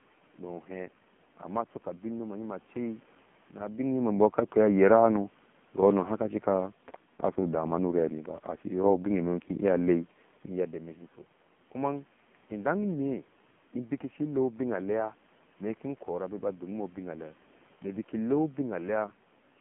no ohɛ amma cok abin ŋyoma cai na bin ŋyome bɔɔ ka kpe na yera hano mbɔɔ no hava cika a su damuwa nu ureme b ashi yɔɔ binne ŋyom kin kora bik ba dung ime ubinalea ime biki leu ubi nalea ki